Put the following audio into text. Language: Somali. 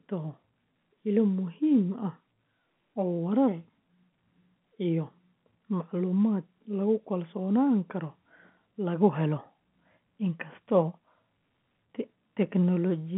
tahay ilo muhiim ah oo warar iyo macluumaad lagu kalsoonaan karo lagu helo. Inkasta oo tiknoolajiyada